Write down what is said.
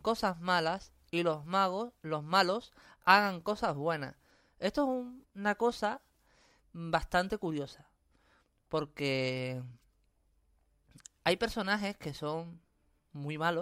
cosas malas y los magos, los malos, hagan cosas buenas. Esto es una cosa bastante curiosa, porque hay personajes que son muy malos,